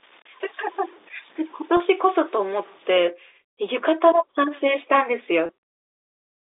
で今年こそと思って、で浴衣が完成したんですよ。